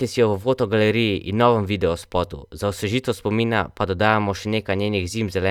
si jo v fotogaleriji in novem videospotu, za osvežitev spomina pa dodajamo še nekaj njenih zimzelenih